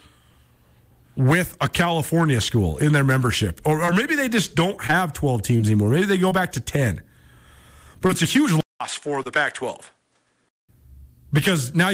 with a California school in their membership. Or, or, maybe they just don't have 12 teams anymore. Maybe they go back to 10. But it's a huge loss for the Pac 12 because now